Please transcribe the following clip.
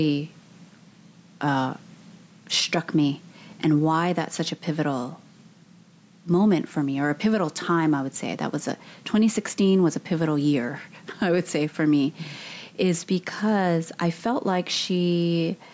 really uh, struck me and why that's such a pivotal moment for me or a pivotal time I would say that was a 2016 was a pivotal year I would say for me is because I felt like she